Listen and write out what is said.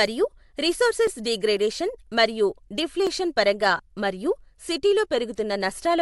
మరియు resources degradation మరియు deflation పరంగా మరియు సిటీలో పెరుగుతున్న నష్టాల